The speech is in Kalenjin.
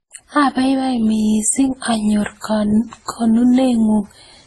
Apaipai missing' anyor konuneng'ung'